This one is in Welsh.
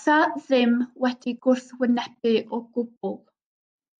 ddim wedi gwrthwynebu o gwbl.